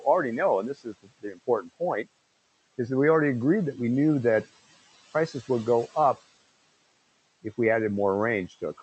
already know, and this is the, the important point, is that we already agreed that we knew that prices would go up if we added more range to a